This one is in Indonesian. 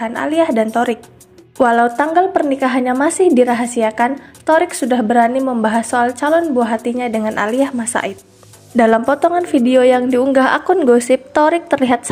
Aliyah dan Torik. Walau tanggal pernikahannya masih dirahasiakan, Torik sudah berani membahas soal calon buah hatinya dengan Aliyah Masaid. Dalam potongan video yang diunggah akun gosip, Torik terlihat